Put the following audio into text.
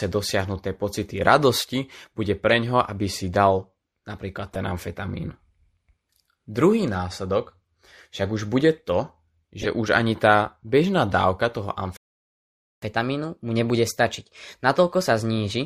dosiahnuté pocity radosti, bude preňho, aby si dal napríklad ten amfetamín. Druhý následok však už bude to, že už ani tá bežná dávka toho amfetamínu mu nebude stačiť. Natoľko sa zníži